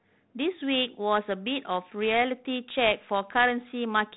this week was a bit of a reality check for currency